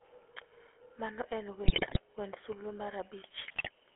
Mano en wer. Wend sulwe mar abich.